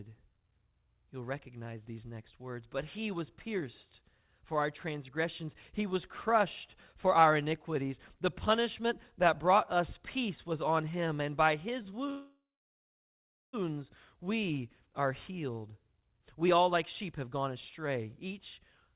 You'll recognize these next words. But he was pierced for our transgressions. He was crushed for our iniquities. The punishment that brought us peace was on him, and by his wounds we are healed. We all, like sheep, have gone astray. Each